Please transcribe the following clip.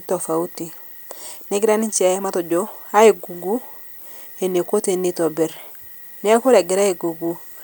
tofauti negira ninshe matojo ai google neiko teneitobir naa kore egira ai google